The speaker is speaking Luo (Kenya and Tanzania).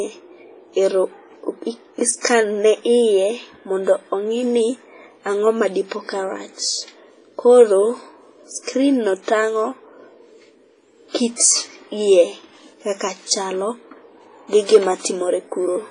ero i scan ne iye mondo ong'i ni ang'oma dipoka rach. Koro screen no tang'o kit iye kaka chalo gi gima timore kuro